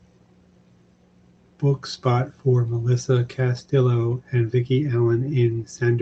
book spot for melisa castillo and vicky allen in Sadorus